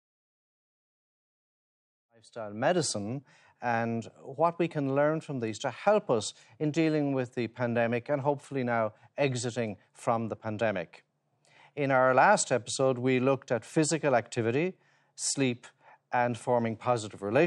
we're looking at the six pillars of lifestyle medicine and what we can learn from these to help us in dealing with the pandemic and hopefully now exiting from the pandemic. In our last episode, we looked at physical activity, sleep, and forming positive